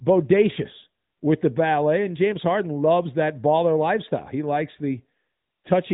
bodacious with the ballet. And James Harden loves that baller lifestyle. He likes the touchy